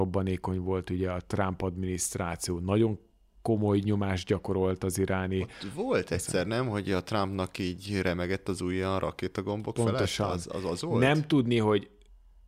robbanékony volt, ugye a Trump adminisztráció nagyon komoly nyomást gyakorolt az iráni. Ott volt egyszer, nem, hogy a Trumpnak így remegett az ujja a rakétagombok Pontosan. felett? Az, az, az volt? Nem tudni, hogy